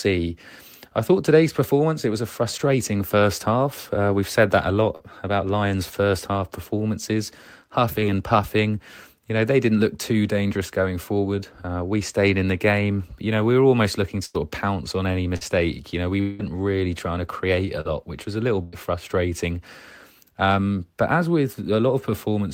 see. I thought today's performance, it was a frustrating first half. Uh, we've said that a lot about Lions' first half performances, huffing and puffing you know, they didn't look too dangerous going forward. Uh, we stayed in the game. You know, we were almost looking to sort of pounce on any mistake. You know, we weren't really trying to create a lot, which was a little bit frustrating. Um, but as with a lot of performances